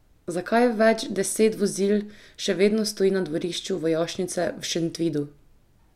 Zakaj več deset vozil še vedno stoji na dvorišču vojašnice v Šentvidu?